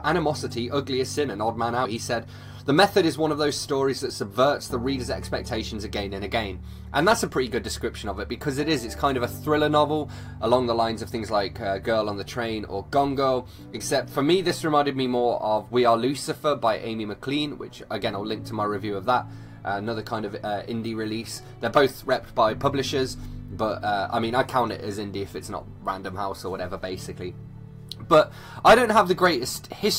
Animosity, Ugliest Sin, and Odd Man Out. He said, the method is one of those stories that subverts the reader's expectations again and again. And that's a pretty good description of it because it is. It's kind of a thriller novel along the lines of things like uh, Girl on the Train or Gone Girl. Except for me, this reminded me more of We Are Lucifer by Amy McLean, which again I'll link to my review of that. Uh, another kind of uh, indie release. They're both repped by publishers, but uh, I mean, I count it as indie if it's not Random House or whatever, basically. But I don't have the greatest history